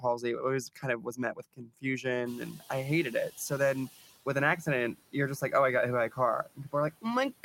palsy, it always kind of was met with confusion, and I hated it. So then with an accident, you're just like, oh, I got hit by a car, and people are like, oh my